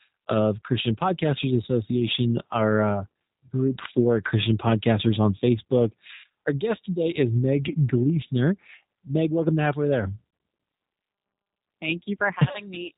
of Christian Podcasters Association, our uh, group for Christian podcasters on Facebook. Our guest today is Meg Glesener. Meg, welcome to Halfway There. Thank you for having me,